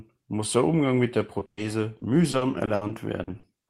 muss der Umgang mit der Prothese mühsam erlernt werden.